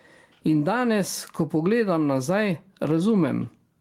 In danes, ko pogledam nazaj, razumem.